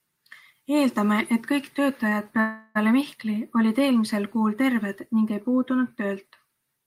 Eeldame, et kõik töötajad peale Mihkli olid eelmisel kuul terved ning ei puudunud töölt.